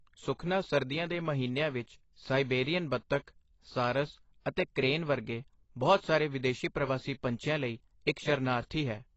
ਸੁਖਨਾ ਸਰਦੀਆਂ ਦੇ ਮਹੀਨਿਆਂ ਵਿੱਚ ਸਾਈਬੇਰੀਅਨ ਬਤਖ, ਸਾਰਸ ਅਤੇ ਕ੍ਰੇਨ ਵਰਗੇ ਬਹੁਤ ਸਾਰੇ ਵਿਦੇਸੀ ਪ੍ਰਵਾਸੀ ਪੰਛੀਆਂ ਲਈ ਇੱਕ ਸ਼ਰਨਾਰਥੀ ਹੈ।